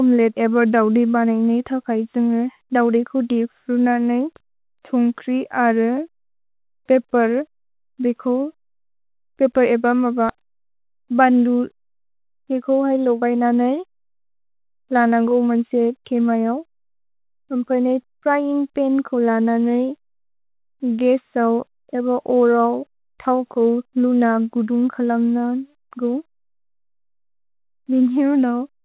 Omelette एब दव्दे बनेन्ग् ने थकै त्सन्गे दव्दे को दीप् रुन ने। थुन्ग्क्रि अरेर्। पेप्पेर्। भेको। पेप्पेर् एब मब। भन्दु। एको है लोगै न ने। लन न्गो मन्से केमयो। अम्पे ने फ्र्यिन्ग् पन् को लन ने। गेसव् एब ओरओ। थओ को लुन गुदुन्ग् हलन्ग् न न्गो। मिन्यो न